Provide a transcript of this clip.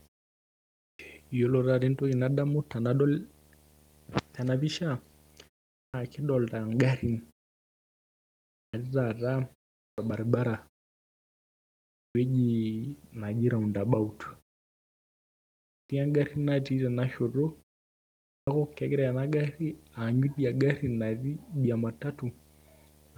Yiolo taata entoki nadamu tenapisha naa kidolita ingarrin naatii taata orbaribara ewueji neji roundabout etii engarri natii tenasheto, neeku kegira ena garri aanyu idia matatu